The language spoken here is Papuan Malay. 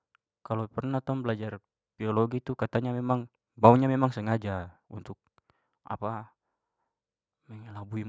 kalau pernah tong belajar biologi tu katanya memang baunya memang sengaja untuk mengelabui